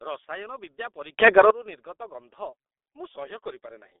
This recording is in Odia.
ରସାୟନ ବିଦ୍ୟା ପରୀକ୍ଷାଗାରରୁ ନିର୍ଗତ ଗନ୍ଧ ମୁଁ ସହ୍ୟ କରିପାରେ ନାହିଁ।